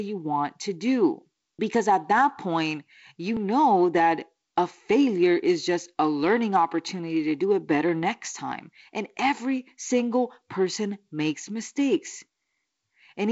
you want to do. Because at that point, you know that a failure is just a learning opportunity to do it better next time. And every single person makes mistakes. And